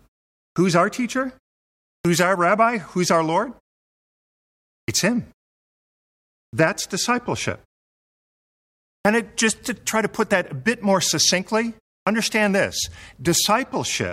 Who's our teacher? Who's our rabbi? Who's our Lord? It's Him. That's discipleship. Kind of just to try to put that a bit more succinctly, understand this discipleship